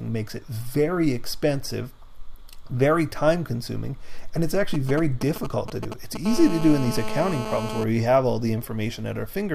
makes it very expensive very time consuming and it's actually very difficult to do. It's easy to do in these accounting problems where we have all the information at our